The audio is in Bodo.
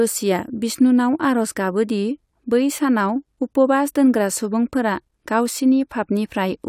एकादशिआ बिष्णुनाव आर'ज गाबोदि बै सानाव उप'बास दोनग्रा सुबुंफोरा गावसिनि फाफनिफ्राय